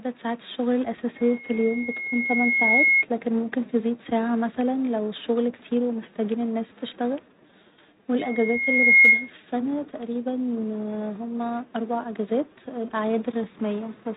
عدد ساعات الشغل الأساسية في اليوم بتكون تمن ساعات لكن ممكن تزيد ساعة مثلا لو الشغل كتير و محتاجين الناس تشتغل و الاجازات اللي باخدها في السنة تقريبا هما اربع اجازات الأعياد الرسمية بس